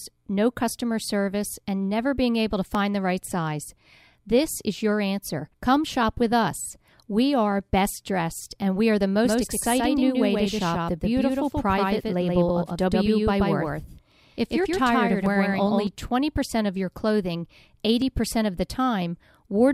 no customer service, and never being able to find the right size. This is your answer. Come shop with us. We are Best Dressed, and we are the most exciting new way to shop the beautiful private label of W by Worth. If you're tired of wearing only 20% of your clothing 80% of the time,